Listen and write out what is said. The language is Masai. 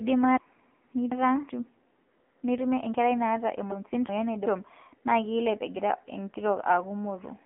enkidimata nitumie enkerai naata emoyian e down sydrome na kileep engira enkitok aaku moruo.